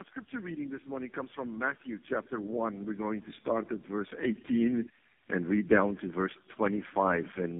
scripture reading this morning comes from Matthew chapter 1. We're going to start at verse 18 and read down to verse 25. And